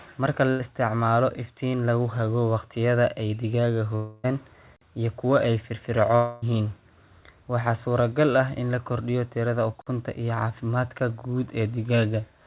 Marka la isticmaalo iftiin lagu hago wakhtiyada ay digaaggu hurdaan iyo kuwa ay firfircoon yihiin, waxaa suuragal ah in la kordhiyo tirada ukunta iyo caafimaadka guud ee digaagga.